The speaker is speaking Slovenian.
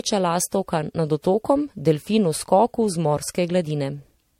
lastovka nad otokom, delfin v skoku z morske gladine.